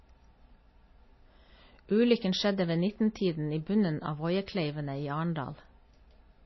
Ulykken skjedde ved 19-tiden i bunnen av Voiekleivene i Arendal.